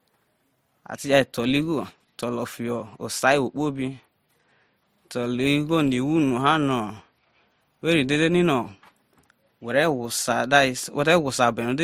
a te je tolo igho tolo fio eso iwo kpobi tolo igho no iwo una ha no weri dede ino were wosa that is we te wo sa be no